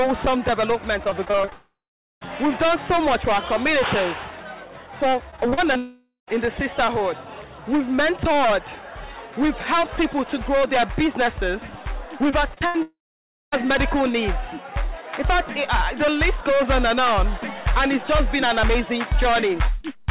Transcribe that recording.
wholesome development of the girl We've done so much for our communities, for one in the sisterhood. We've mentored, we've helped people to grow their businesses We've attended medical needs. In fact, it, uh, the list goes on and on. And it's just been an amazing journey.